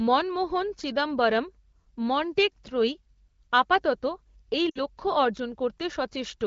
মনমোহন চিদম্বরম, মন্টেক ত্রয়ী, আপাতত, এই লক্ষ্য অর্জন করতে সচেষ্ট